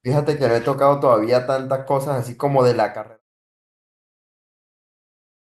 Fíjate que no he tocado todavía tantas cosas así como de la carrera como tal, sino que he visto muchas matemáticas,